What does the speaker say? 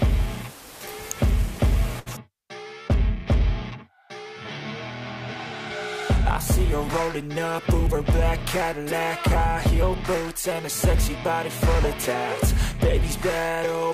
see her rolling up Uber black Cadillac High heel boots and a sexy body full of tats Baby's bad, oh